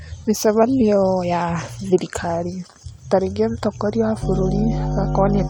Mĩcemanio ya thirikari. Ta rĩngĩ mũtongoria wa bũrũrĩ agakorwo